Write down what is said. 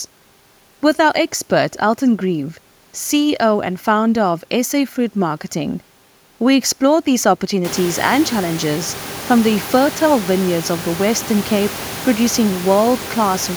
With our expert, Elton Greeve, CEO and founder of SA Fruit Marketing, we explore these opportunities and challenges from the fertile vineyards of the Western Cape, producing world class